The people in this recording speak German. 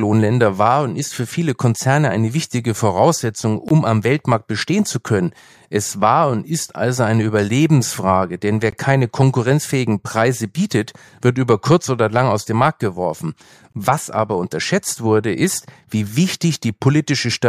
Niedriglohnländern war und ist für viele Konzerne eine wichtige Voraussetzung, um am Weltmarkt bestehen zu können. Es war und ist also eine Überlebensfrage, denn wer keine konkurrenzfähigen Preise bietet, wird über kurz oder lang aus dem Markt geworfen. Was aber unterschätzt wurde, ist, wie wichtig die politische